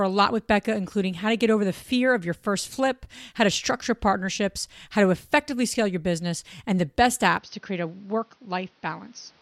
a lot with Beka, including how to get over the fear of your first flip, how to structure partnerships, how to effectively scale your business, and the best apps to create a work life balance.